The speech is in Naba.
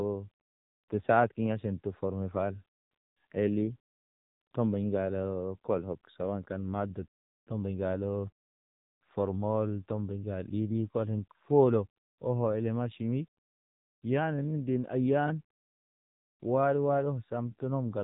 oo. Te saad ki yaʃin te fɔrme faal. Heli, tɔ mbeɲ ŋgalo, kɔl ɔksə. Sawakan maded, tɔ mbeɲ ŋgalo. Fɔrmɔl tɔ mbeɲ ŋgal ɗi-ɗi kɔl, kɔlink holo ɔkɔ ele ma ʃimi, yana ne den ayan, wal- wal sam tonɔm ŋgal